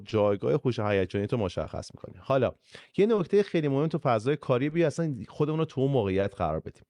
جایگاه خوش هیجانی تو مشخص میکنه حالا یه نکته خیلی مهم تو فضای کاری بیا اصلا خودمون رو تو اون موقعیت قرار بدیم